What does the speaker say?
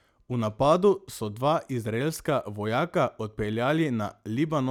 V napadu so dva izraelska vojaka odpeljali na